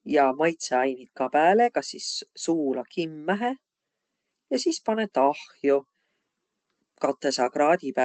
Ja maitsõainit ka pääle, kas sis suula kimmähe, ja sis panõt ahjo katõsaa kraadi